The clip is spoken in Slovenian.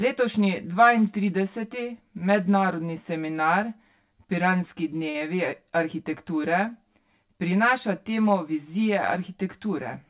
Letošnji dvaintrideseti mednarodni seminar Piranski dnevi arhitekture prinaša temo Vizije arhitekture.